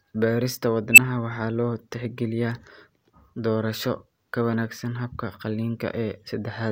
beerista wadnaha waxaa loo tixgeliyaa doorasho ka wanaagsan habka qalliinka ee saddexda